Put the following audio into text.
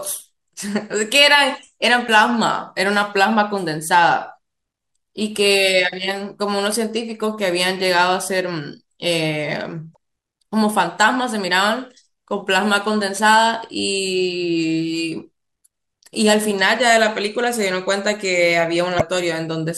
Es Que eran, eran plasma, era una plasma condensada y que habían como unos científicos que habían llegado a ser mm, eh, como fantasmas, se miraban con plasma condensada y, y al final ya de la película se dieron cuenta que había un laboratorio en donde